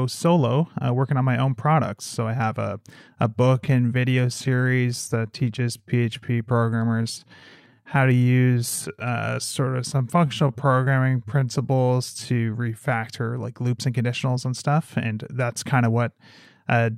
solo uh, working on my own products. So I have a, a book and video series that teaches PHP programmers how to use uh, sort of some functional programming principles to refactor like loops and conditionals and stuff. And that's kind of what uh,